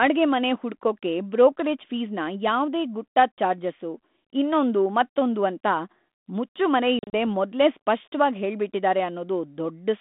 ಬಾಡ್ಗೆ ಮನೆ ಹುಡ್ಕೋಕೆ ಬ್ರೋಕರೇಜ್‌ ಫೀಸ್‌ನ ಯಾವ್ದೇ ಗುಟ್ಟಾದ್‌ ಚಾರ್ಜಸ್ಸು, ಇನ್ನೊಂದು ಮತ್ತೊಂದು ಅಂತ ಮುಚ್ಚುಮರೆಯಿಲ್ದೇ ಮೊದ್ಲೇ ಸ್ಪಷ್ಟವಾಗ್ ಹೇಳ್ಬಿಟಿದಾರೆ ಅನ್ನೋದು ದೊಡ್ಡ್‌